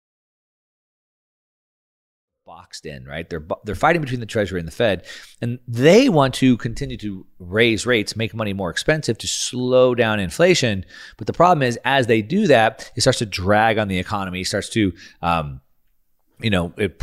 So, the problem of the Federal Reserve is they're sort of boxed in, right? They're, they're fighting between the Treasury and the Fed, and they want to continue to raise rates, make money more expensive to slow down inflation. But the problem is, as they do that, it starts to drag on the economy, starts to um, you know, it